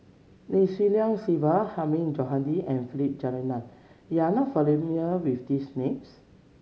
Lim Swee Lian Sylvia Hilmi Johandi and Philip Jeyaretnam you are not with these names